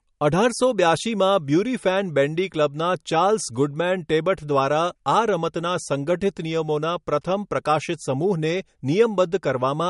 અઢારસો બ્યાશીમાં Bury Fen Bandy ક્લબના ચાર્લ્સ ગુડમેન ટેબટ દ્વારા આ રમતના સંગઠિત નિયમોના પ્રથમ પ્રકાશિત સમૂહને નિયમબદ્ધ કરવામાં